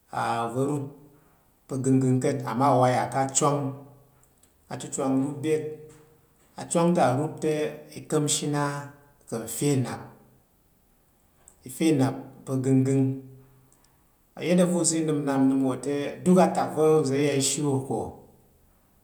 kup pa̱ gangang ka̱t, amma uwaya’ ka’ acwang. Acucwang rup byet. Acwang ruptei ka̱mshi na ka̱ nfye nnap. Ifye nnap pa̱ ganggang. Acwang ruptei ka̱mshi na ka̱ nfye nnap. Ifye nnap pa̱ ganggang. Ayanda va̱ uza̱ i nana nnap nnam wo te, duk atak va̱ uza̱ ya ishi wo ka̱